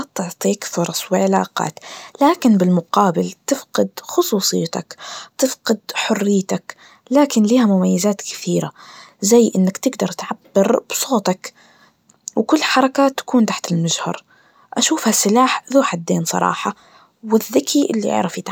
تعطيك فرص وعلاقات, لكن بالمقابل تفقد خصوصيتك, تفقد حريتك, لكن لها مميزات كثيرة, زي إنك تقدر تعبر بصوتك, وكل حركة تكون تحت المجهر, أشوفها سلاح ذذو حدين صراحة, والذكي اللي يعرف